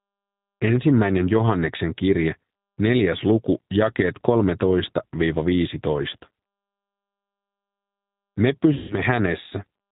Ensimmäinen Johanneksen kirje – Neljäs luku, jakeet 13-15. Me pysymme hänessä,